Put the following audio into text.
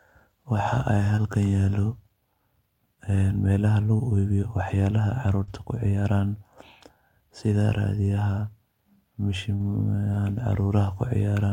Waxa ay halkan yaalo meelaha lagu iibiyo waxyaalaha caruurta ku ciyaaraan, sida raadiyaha, mashiinoyinka caruuraha ku ciyaaran